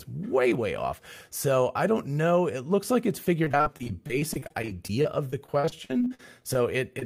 way, way off. So I don't know. It looks like it's figured out the basic idea of the question. So it, it